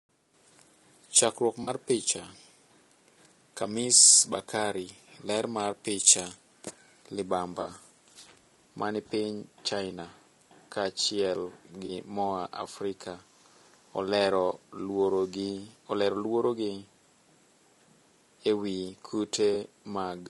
Chakruok mar picha, KHAMIS BAKARI, ler mar picha, libamba mani piny China ka achiel gi moa Afrika olero luoro gi ewi kute mag